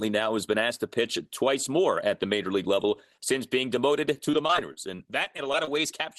now has been asked to pitch twice more at the major league level since being demoted to the minors. And that, in a lot of ways, captures